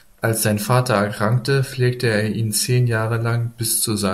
Als sein Vater erkrankte, pflegte er ihn zehn Jahre lang bis zu